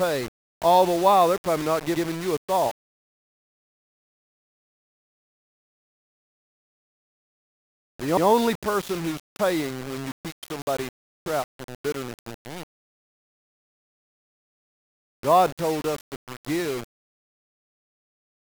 pay. All the while, they're probably not giving you a thought. The only person who's paying when you keep somebody trapped in bitterness is you. God told us to forgive,